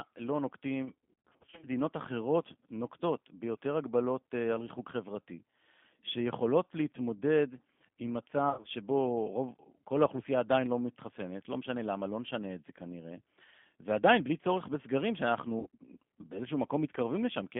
לא נוקטים, כמו שמדינות אחרות נוקטות ביותר הגבלות uh, על ריחוק חברתי, שיכולות להתמודד עם מצב שבו רוב, כל האוכלוסייה עדיין לא מתחסנת, לא משנה למה, לא נשנה את זה כנראה, ועדיין בלי צורך בסגרים, שאנחנו באיזשהו מקום מתקרבים לשם, כן?